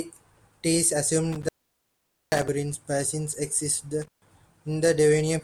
is assumed proto-caribbean basin existed in the Devonian